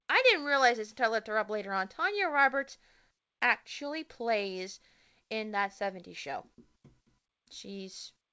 I didn't realize this until I looked her up later on. Tanya Roberts actually plays in that 70s show. She's